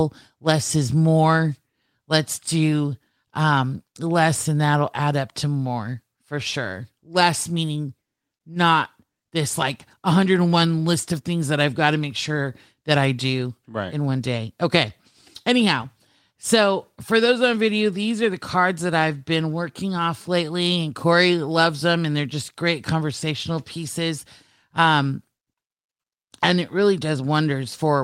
Less is more. Let's do um, less, and that'll add up to more for sure. Less meaning not this like 101 list of things that I've got to make sure that I do right. in one day. Okay. Anyhow, so for those on video, these are the cards that I've been working off lately, and Corey loves them, and they're just great conversational pieces. Um, and it really does wonders for